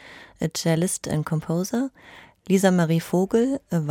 a cellist and composer, Lisa Marie Vogel, a